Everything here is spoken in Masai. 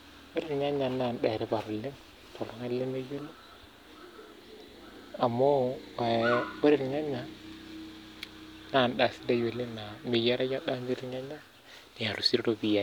Ore ilnyanya naa imbaa etipat oleng toltungani lemeyiolo amu ore ninye ena naa endaa sidai naa meyierayu endaa metii ilnyanya neyau sii iropiani